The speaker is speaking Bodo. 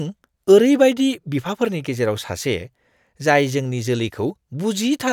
ओरैबायदि बिफाफोरनि गेजेराव सासे, जाय जोंनि जोलैखौ बुजिथारा!